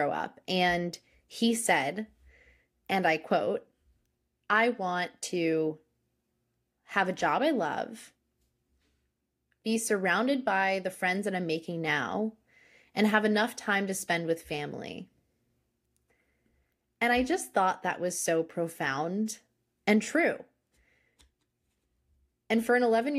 grow up? And he said, and I quote, I want to have a job I love, be surrounded by the friends that I'm making now, and have enough time to spend with family. And I just thought that was so profound and true. And for an 11